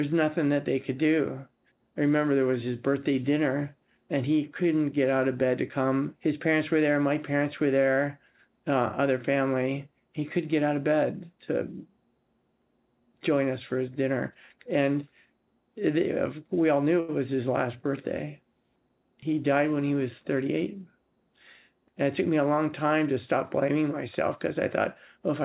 there's nothing that they could do. I remember there was his birthday dinner and he couldn't get out of bed to come. His parents were there, my parents were there, uh, other family. He could not get out of bed to join us for his dinner. And it, we all knew it was his last birthday. He died when he was 38. And it took me a long time to stop blaming myself because I thought, oh, if I